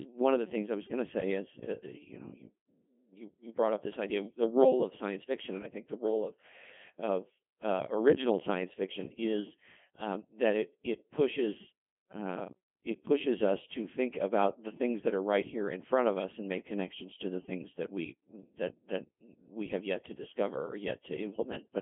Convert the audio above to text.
one of the things I was going to say as uh, you know you you you brought up this idea of the role of science fiction, and I think the role of of uh, original science fiction is um, that it it pushes uh, it pushes us to think about the things that are right here in front of us and make connections to the things that we that that we have yet to discover or yet to implement. But